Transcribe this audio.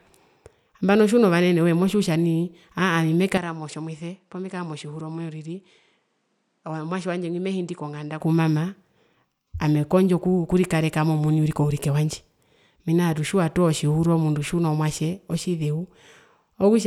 nambano tjuno vanene woye motjiwa kutja nai aahaa ami mekara motjomuise poo mekara motjihuro mwi uriri omwatje wandje ngwi mehindi konganda ku mama ami ekondjo kurikareka ami omuni uriri kourike wandje mena rokutja toho otjihuro mundu tjiuno mwatje otjizeu mena